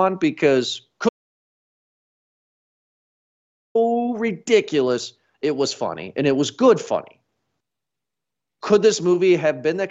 Wan? Because could so ridiculous, it was funny and it was good funny. Could this movie have been that?